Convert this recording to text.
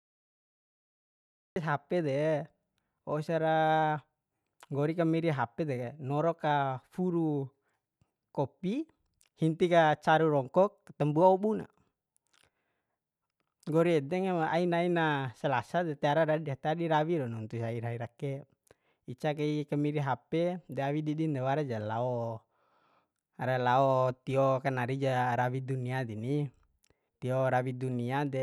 hape de waursa nggori kamiri hape de noro kafuru kopihinti ka caru rongkok katambua obu na nggori ede nggahim ai naina salasa de tiara tiara di rawi raun nuntusa ahir ahir ake ica kai kamiri hape de awi didin de wara ja lao ra lao tio kanari ja rawi dunia deni tio rawi dunia